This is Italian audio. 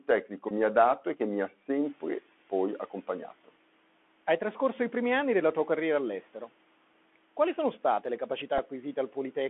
Politecnico mi ha dato e che mi ha sempre poi accompagnato. Hai trascorso i primi anni della tua carriera all'estero. Quali sono state le capacità acquisite al Politecnico